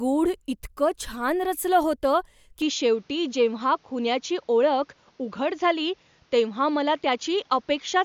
गूढ इतकं छान रचलं होतं की शेवटी जेव्हा खुन्याची ओळख उघड झाली तेव्हा मला त्याची अपेक्षाच